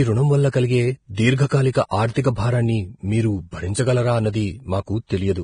రుణం వల్ల కలిగే దీర్ఘకాలిక ఆర్థిక భారాన్ని మీరు భరించగలరా అన్నది మాకు తెలియదు.